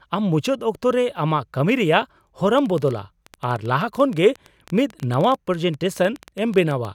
ᱟᱢ ᱢᱩᱪᱟᱹᱫ ᱚᱠᱛᱚ ᱨᱮ ᱟᱢᱟᱜ ᱠᱟᱹᱢᱤ ᱨᱮᱭᱟᱜ ᱦᱚᱨᱟᱢ ᱵᱚᱫᱚᱞᱟ ᱟᱨ ᱞᱟᱦᱟ ᱠᱷᱚᱱ ᱜᱮ ᱢᱤᱫ ᱱᱟᱶᱟ ᱯᱨᱮᱡᱮᱱᱴᱮᱥᱚᱱ ᱮᱢ ᱵᱮᱱᱟᱣᱟ